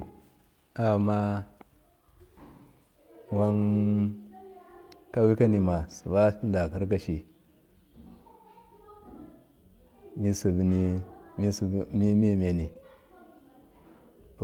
ayama wan kauyikanima sabatlimda karkashi misibu mimemeni